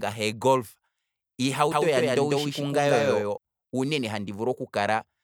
he golf, ihauto ya ndowishi kungaye oyo uunene handi vulu okukala